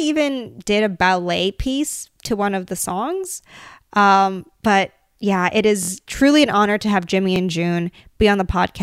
even did a ballet piece to one of the songs. Um, but yeah, it is truly an honor to have Jimmy and Jun be on the